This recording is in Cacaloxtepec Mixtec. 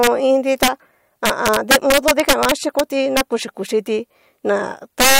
iinti tá ha a an. de modo dikan nguan, yikoti na kuchi kuchiti na